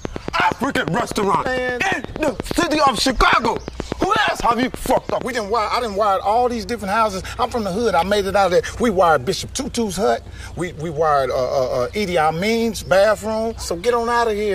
African restaurant man. in the city of Chicago. Who else have you fucked up? We didn't wire. I didn't wire all these different houses. I'm from the hood. I made it out of there. We wired Bishop Tutu's hut. We we wired uh, uh, uh Idi Amin's bathroom. So get on out of here,